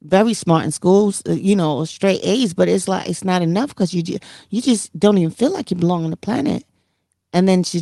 Very smart in schools, uh, you know, straight A's, but it's like, it's not enough because you, just, you just don't even feel like you belong on the planet. And then to